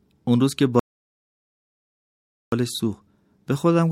اون روز که با حالش سوخت به خودم